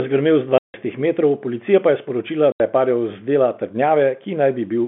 zgrmel z dvajsetih metrov, policija pa je sporočila, da je padel z dela trdnjave, ki naj bi bil